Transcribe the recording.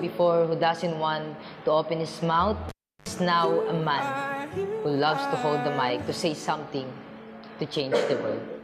before who doesn't want to open his mouth is now a man who loves to hold the mic to say something to change the world